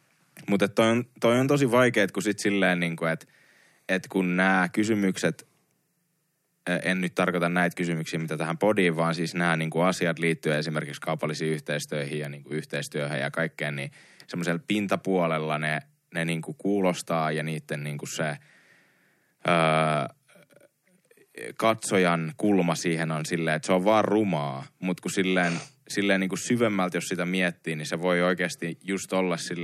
Mutta toi on, toi on tosi vaikea, kun sit silleen niinku, että et kun nämä kysymykset, e, en nyt tarkoita näitä kysymyksiä, mitä tähän podiin, vaan siis nämä niinku asiat liittyen esimerkiksi kaupallisiin yhteistyöihin ja niinku yhteistyöhön ja kaikkeen, niin semmoisella pintapuolella ne, ne niinku kuulostaa ja niiden niinku se öö, katsojan kulma siihen on silleen, että se on vaan rumaa, mutta kun silleen – silleen niin kuin syvemmältä, jos sitä miettii, niin se voi oikeasti just olla silleen,